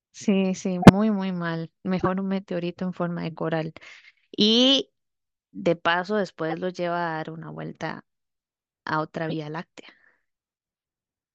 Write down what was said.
Sí, sí, muy, muy mal. Mejor un meteorito en forma de coral. Y de paso, después lo lleva a dar una vuelta a otra vía láctea,